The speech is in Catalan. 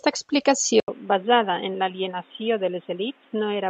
explicació basada en l'alienació de les elits no era prou